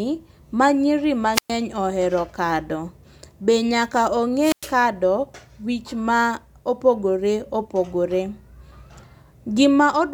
ma nyiri mang'eny ohero kado . Be nyaka ong'e kado wich ma opogore opogore .Gima